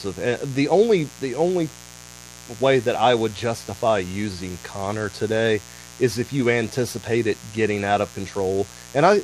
And the only the only way that I would justify using Conner today is if you anticipate it getting out of control. And I,